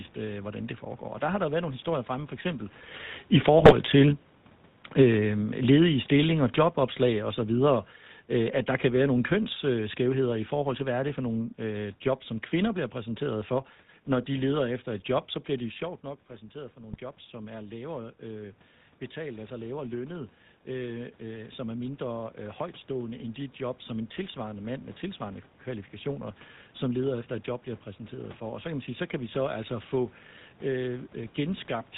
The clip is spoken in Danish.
øh, hvordan det foregår. Og der har der været nogle historier fremme, for eksempel i forhold til øh, ledige stillinger, jobopslag og så videre, øh, at der kan være nogle kønsskævheder øh, i forhold til, hvad er det for nogle øh, job, som kvinder bliver præsenteret for, når de leder efter et job, så bliver de sjovt nok præsenteret for nogle jobs, som er lavere øh, betalt, altså lavere lønnet, øh, øh, som er mindre øh, højtstående end de jobs, som en tilsvarende mand med tilsvarende kvalifikationer, som leder efter et job, bliver præsenteret for. Og så kan man sige, så kan vi så altså få øh, øh genskabt